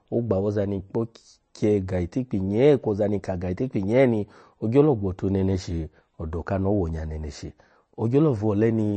ogba ozvoza ni ki kye ga itikpi nyee kwo oza ni nka ga itikpi nyee ni ogyolo gbotu neneshi odoka nu owo onya neneshi. Ogyolo vole ni